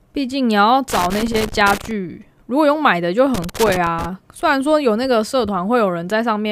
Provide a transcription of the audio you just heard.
毕竟你要找那些家具，如果用买的就很贵啊。虽然说有那个社团会有人在上面